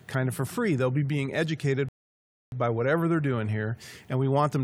kind of for free. They'll be being educated by whatever they're doing here. And we want them